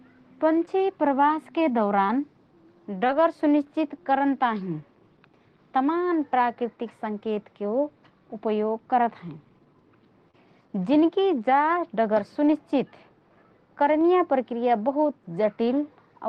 पक्षी प्रवासके दौरान डगर सुनिश्चित करन ताहिँ तमान प्राकृतिक संकेतके उपयोग करत हएँ । जिनकी जा डगर सुनिश्चित करनिया प्रक्रिया बहुत जटिल